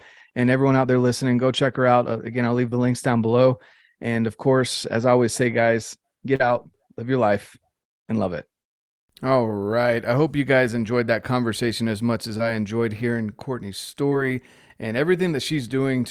And everyone out there listening, go check her out. Uh, again, I'll leave the links down below. And of course, as I always say, guys, get out, live your life, and love it. All right. I hope you guys enjoyed that conversation as much as I enjoyed hearing Courtney's story and everything that she's doing